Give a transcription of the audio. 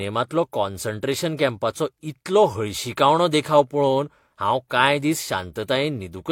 सिनेमांतलो concentration कॅम्पाचो इतलो हळशिकावणो देखाव पळोवन हांव कांय दिस शांततायेन न्हिदूंकच